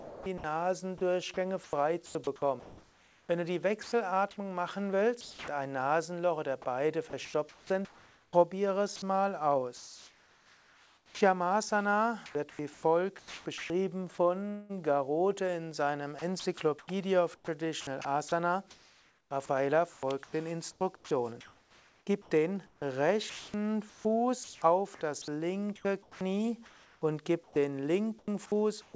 um die Nasendurchgänge frei zu bekommen. Wenn du die Wechselatmung machen willst ein Nasenloch oder beide verstopft sind, probiere es mal aus. Shyamasana wird wie folgt beschrieben von Garote in seinem Encyclopedia of Traditional Asana. Rafaela folgt den Instruktionen. Gib den rechten Fuß auf das linke Knie und gib den linken Fuß